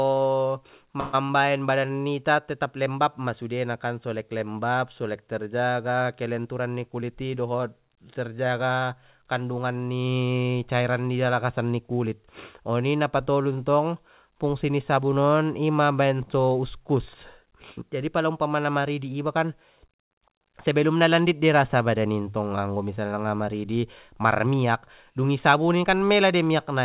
mambaen badan nita tetap lembabma sudena kan so lek lembab so lek terjaga kelenturan ni kuliti dohot terjaga kandungan cairan ni bagasan ni kulit oni na patolu ntong fungsi ni sabun on ima so uskus jadi pala umpamana maridi iba kan sebelumna landit dei irasa badan ntong anggo misalna nga maridi marmiak dung i sabuni kan mela dei miak